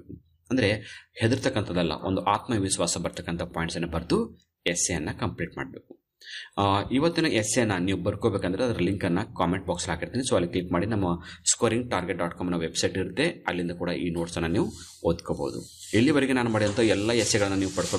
ಅಂದರೆ ಹೆದರ್ತಕ್ಕಂಥದ್ದಲ್ಲ ಒಂದು ಆತ್ಮವಿಶ್ವಾಸ ಬರ್ತಕ್ಕಂಥ ಪಾಯಿಂಟ್ಸನ್ನು ಬರೆದು ಎಸ್ಸೆಯನ್ನು ಕಂಪ್ಲೀಟ್ ಮಾಡಬೇಕು ಇವತ್ತಿನ ಎಸ್ಸೆನ ನೀವು ಬರ್ಕೋಬೇಕಂದ್ರೆ ಅದರ ಲಿಂಕನ್ನು ಕಾಮೆಂಟ್ ಬಾಕ್ಸಲ್ಲಿ ಹಾಕಿರ್ತೀನಿ ಸೊ ಅಲ್ಲಿ ಕ್ಲಿಕ್ ಮಾಡಿ ನಮ್ಮ ಸ್ಕೋರಿಂಗ್ ಟಾರ್ಗೆಟ್ ಡಾಟ್ ಕಾಮ್ನ ವೆಬ್ಸೈಟ್ ಇರುತ್ತೆ ಅಲ್ಲಿಂದ ಕೂಡ ಈ ನೋಟ್ಸನ್ನು ನೀವು ಓದ್ಕೋಬೋದು ಇಲ್ಲಿವರೆಗೆ ನಾನು ಮಾಡಿದಂಥ ಎಲ್ಲ ಎಸ್ಸೆಗಳನ್ನು ನೀವು